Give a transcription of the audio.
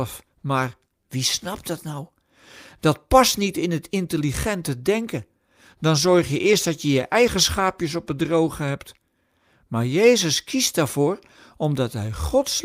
maar wie snapt dat nou? Dat past niet in het intelligente denken. Dan zorg je eerst dat je je eigen schaapjes op het droge hebt. Maar Jezus kiest daarvoor omdat hij Gods